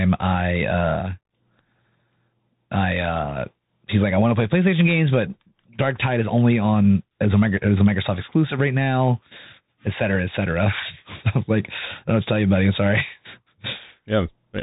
I, uh, I, uh, he's like, I want to play PlayStation games, but Dark Tide is only on as a, as a Microsoft exclusive right now, et cetera, et cetera. so I was like, I don't know what to tell you, buddy. I'm sorry. Yeah.